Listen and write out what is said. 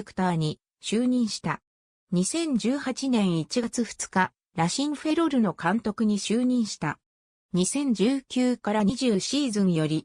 クターに就任した。2018年1月2日、ラシンフェロルの監督に就任した。2019から20シーズンより、